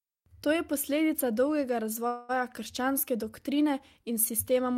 To je posledica dolgega razvoja krščanske doktrine in sistema